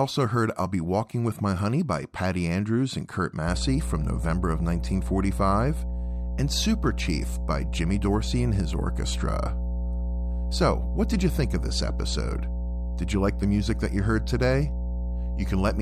also heard I'll Be Walking with My Honey by Patty Andrews and Curt Massey from November of 1945, and Super Chief by Jimmy Dorsey and his orchestra. So, what did you think of this episode? Did you like the music that you heard today? You can let me